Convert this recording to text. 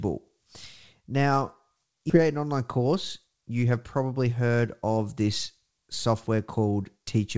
Now, create an online course, you have probably heard of this software called Teachable.